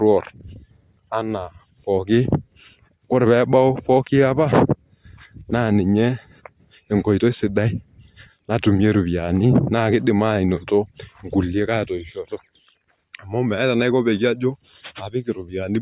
anaa, pooki ore pee ebau pooki apa. naa ninye, enkoitoi sidai natumie ropiyiani naa kidim aanoto nkulie atoisho. amu meeta enaiko pee apik iropiyiani